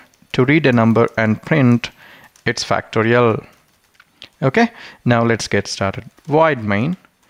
to read a number and print its factorial okay now let's get started void main